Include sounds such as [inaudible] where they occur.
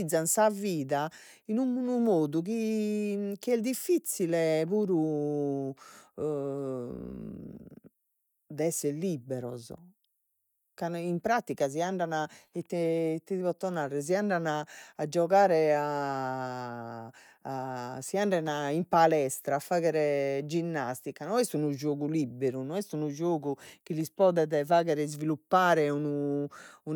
sa vida in d'unu modu [hesitation] chi est diffizzile puru [hesitation] de esser libberos, ca an in pratica si andan ite ite ti potto narrer, si andan a giogare [hesitation] a si andan in palestra a fagher ginnastica, no est unu giogu libberu, no est unu giogu chi lis podet fagher isviluppare unu